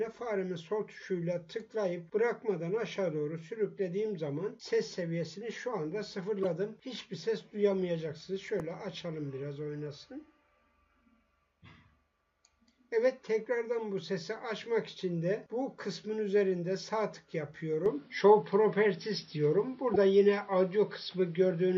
faremin sol tuşuyla tıklayıp bırakmadan aşağı doğru sürüklediğim zaman ses seviyesini şu anda sıfırladım. Hiçbir ses duyamayacaksınız. Şöyle açalım biraz oynasın. Evet tekrardan bu sesi açmak için de bu kısmın üzerinde sağ tık yapıyorum. Show Properties diyorum. Burada yine audio kısmı gördüğünüz